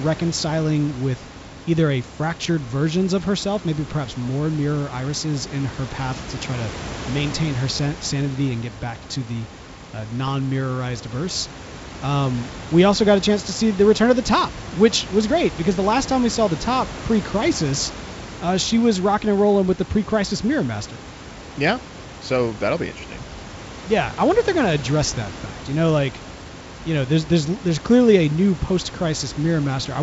reconciling with either a fractured versions of herself, maybe perhaps more mirror irises in her path to try to maintain her san- sanity and get back to the uh, non-mirrorized verse. Um, we also got a chance to see the return of the top, which was great because the last time we saw the top pre-crisis, uh, she was rocking and rolling with the pre-crisis mirror master. Yeah, so that'll be interesting. Yeah, I wonder if they're going to address that fact. You know, like you know, there's there's there's clearly a new post-crisis mirror master. I